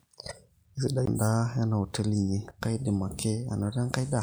keisidai endaa ena hoteli inyi, kaidim ake anoto enkae daa